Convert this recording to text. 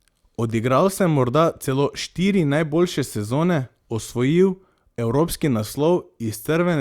Odigral sem morda celo štiri najboljše sezone, osvojil evropski naslov, iz Crvene